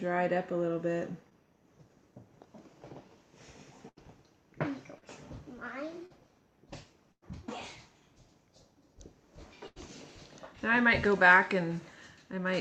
dried up a little bit. Now I might go back and I might